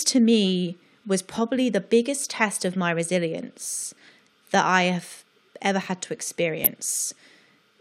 to me was probably the biggest test of my resilience that I have ever had to experience.